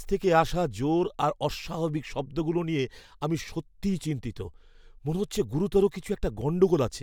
থেকে আসা জোর আর অস্বাভাবিক শব্দগুলো নিয়ে আমি সত্যিই চিন্তিত, মনে হচ্ছে গুরুতর কিছু একটা গণ্ডগোল আছে।